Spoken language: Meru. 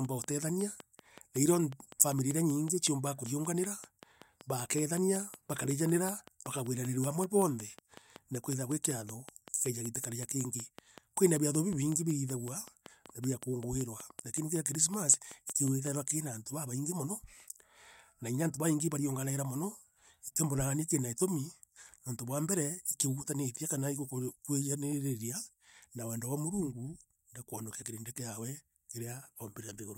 tuumbaa utethania na irio family iria nyingi ciumbaa kuriunganira, baakethania. bakarijanira, bakagwiranirua amwe bonthe na kwithrwa kwi kiatho kikeeja kitikari ja kiingi. Kwina biatho bibingi bithithagwa na biakungwirwa lakini kii kia Krismasi, ikiithairwa kina aantu babaingi mono na kinya antu babaingi ibariunganaira mono nikio mbonaa ni kiina itumi niuntu bwa mbere ikiunguthanitie kana ikikukuijaniriria na wendo bwa Murungu na kwonokia kirindi kiawe kiria oombire Nthigurune.